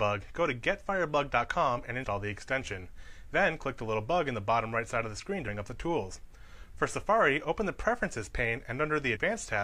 go to getfirebug.com and install the extension. Then click the little bug in the bottom right side of the screen bring up the tools. For Safari, open the Preferences pane and under the Advanced tab,